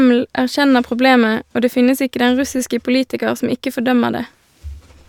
Kreml erkjenner problemet, og det finnes ikke den russiske politiker som ikke fordømmer det.